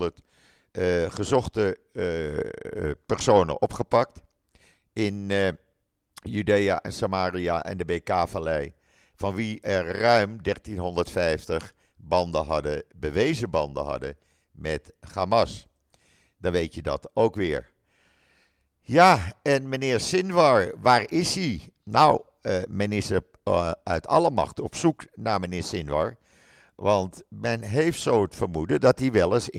uh, eh, gezochte eh, eh, personen opgepakt. In Judea en Samaria en de BK-vallei. Van wie er ruim 1350 banden hadden, bewezen banden hadden met Hamas. Dan weet je dat ook weer. Ja, en meneer Sinwar, waar is hij? Nou, eh, men is er eh, uit alle macht op zoek naar meneer Sinwar. Want men heeft zo het vermoeden dat hij wel eens